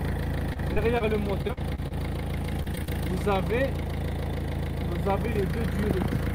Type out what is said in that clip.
derrière le moteur, vous avez, vous avez les deux durées